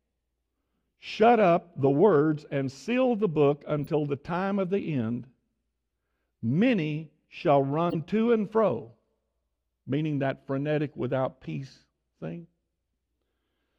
shut up the words and seal the book until the time of the end. Many shall run to and fro, meaning that frenetic without peace thing,